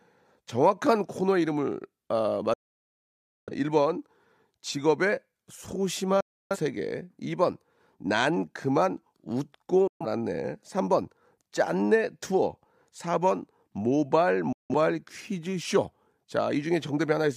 정확한 코너 이름을 아, 1번, 직업의 소심한 세계. 2번, 난 그만 웃고 말았네. 3번, 짠내 투어. 4번, 모발 모발 퀴즈쇼. 자, 이 중에 정답이 하나